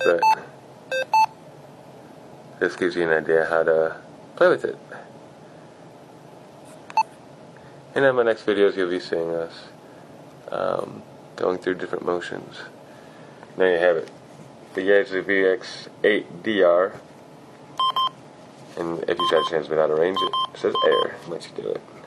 But this gives you an idea how to play with it. And in my next videos, you'll be seeing us um, going through different motions. There you have it. The Yaesu VX8DR and if you try to transmit out of range, it says error. let you do it.